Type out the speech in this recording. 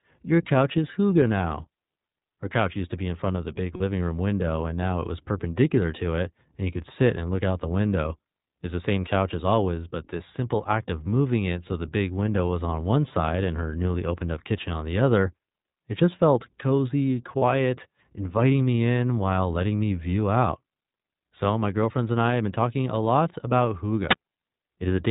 Your couch is Hygge now. Her couch used to be in front of the big living room window, and now it was perpendicular to it, and you could sit and look out the window. It was the same couch as always, but this simple act of moving it so the big window was on one side and her newly opened up kitchen on the other, it just felt cozy, quiet, inviting me in while letting me view out. So, my girlfriends and I have been talking a lot about Hygge. It is a